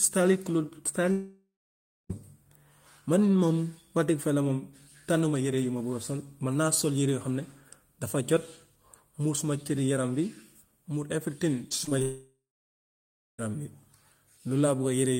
stalin cloth stalin man moom wax dëgg fa yàlla moom tànnuma yére yu ma bëgg a sol, man naa sol yére yoo xam ne dafa jot muur suma cëri yaram wi mu suma yaram wi noonu laa bëggee yére